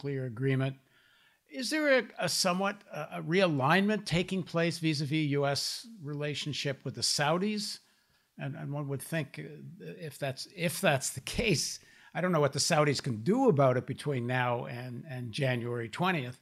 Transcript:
nuclear agreement, is there a, a somewhat a realignment taking place vis-a-vis U.S. relationship with the Saudis? And, and one would think uh, if that's if that's the case, I don't know what the Saudis can do about it between now and and January twentieth